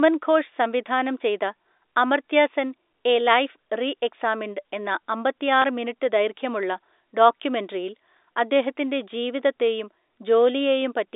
ഘോഷ് സംവിധാനം ചെയ്ത 'Amartya Sen, a life re examined' എന്ന അമ്പത്തിആറ് മിനിറ്റ് ദൈർഘ്യമുള്ള ഡോക്യുമെൻട്രിയിൽ അദ്ദേഹത്തിൻ്റെ ജീവിതത്തെയും ജോലിയെയും പറ്റി